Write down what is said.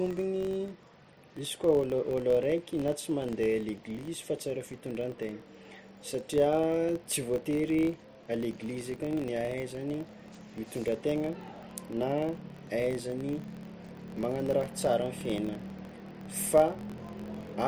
mitombiny izy koa olo olo araiky na tsy mande legilizy fa tsara fitondrantegna, satria tsy voatery a legilizy akagny ny ahaizany hitondra tegna na ahaizany magnagno raha tsara amy fiaignany, fa